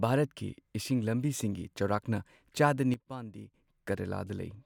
ꯚꯥꯔꯠꯀꯤ ꯏꯁꯤꯡ ꯂꯝꯕꯤꯁꯤꯡꯒꯤ ꯆꯥꯎꯔꯥꯛꯅ ꯆꯥꯗ ꯅꯤꯄꯥꯟꯗꯤ ꯀꯦꯔꯂꯥꯗ ꯂꯩ꯫